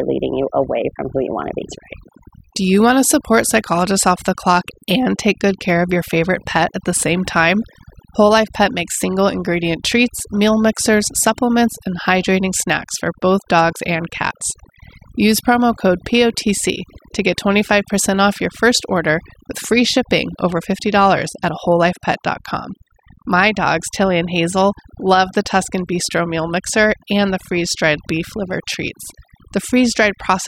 leading you away from who you want to be. That's right. Do you want to support psychologists off the clock and take good care of your favorite pet at the same time? Whole Life Pet makes single ingredient treats, meal mixers, supplements, and hydrating snacks for both dogs and cats. Use promo code POTC to get 25% off your first order with free shipping over $50 at wholelifepet.com. My dogs, Tilly and Hazel, love the Tuscan Bistro Meal Mixer and the freeze dried beef liver treats. The freeze dried process